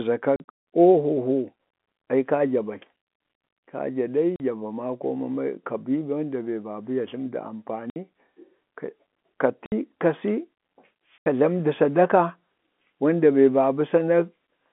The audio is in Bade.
za kak ohohoo ai kaja bal. kaja dai ja va makoo mama ka bi ba bə bebee ya tləmdə ampani kə kati kasi, ka tlamdo sadaka wanda be ba bə sanaƙ